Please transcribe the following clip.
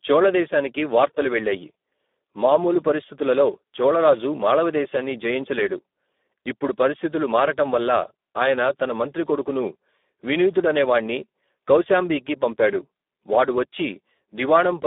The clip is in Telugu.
చోళదేశానికి వార్తలు వెళ్ళాయి మామూలు పరిస్థితులలో, చోళరాజు మాళవ దేశాన్ని జయించలేడు ఇప్పుడు పరిస్థితులు మారటం వల్ల ఆయన తన మంత్రికొడుకును వినీతుడనేవాణ్ణి కౌశాంబీకి పంపాడు వాడు వచ్చి దివాణం